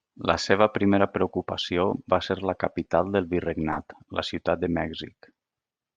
La seva primera preocupació va ser la capital del virregnat, la Ciutat de Mèxic.